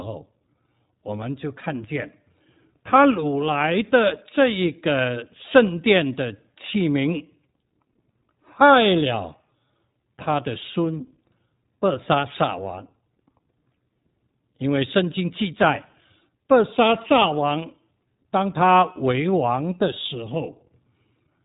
候，我们就看见他掳来的这一个圣殿的器皿害了他的孙贝沙萨王，因为圣经记载。不杀萨王，当他为王的时候，